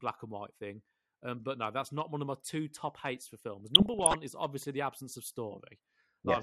black and white thing, um, but no, that's not one of my two top hates for films. Number one is obviously the absence of story. Like, yes.